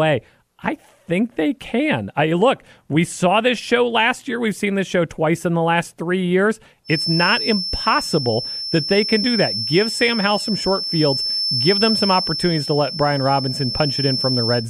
way, I think they can. I look, we saw this show last year. We've seen this show twice in the last three years. It's not impossible that they can do that. Give Sam Howell some short fields. Give them some opportunities to let Brian Robinson punch it in from the red